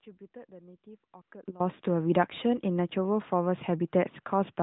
attributed the native orchid's loss to A reduction in natural forest habitats caused by